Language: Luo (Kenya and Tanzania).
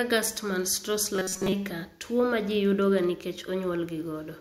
Gerstmann Straussler Scheinker tuo ma ji yudoga nikech onyuolgi godo?